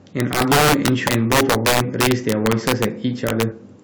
an argument ensued and both of them raised their voices at each other